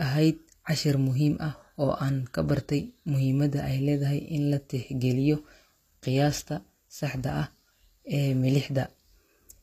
ahayd cashar muhiim ah oo aan ka bartay muhiimada ay leedahay in la tixgeliyo qiyaasta saxda ah ee milixda,